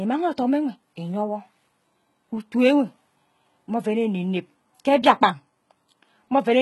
imang odom enwe iyo wo utu enwe mme oven eneneb ke mbiakpan mme oven